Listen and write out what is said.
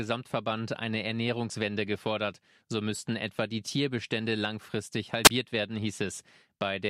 Gesamtverband eine Ernährungswende gefordert. So müssten etwa die Tierbestände langfristig halbiert werden, hieß es. Bei